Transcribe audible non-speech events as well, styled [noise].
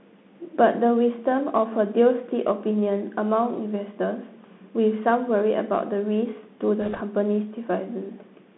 but the wisdom of a deal split opinion among investors with some worried about the risk to the company's [unintelligible]